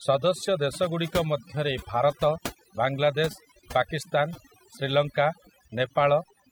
ସଦସ୍ୟ ଦେଶଗୁଡ଼ିକ ମଧ୍ୟରେ ଭାରତ, ବାଂଲାଦେଶ, ପାକିସ୍ତାନ, ଶ୍ରୀଲଙ୍କା, ନେପାଳ